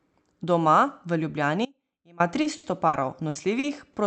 Doma, v Ljubljani, ima tristo parov, nosljivih,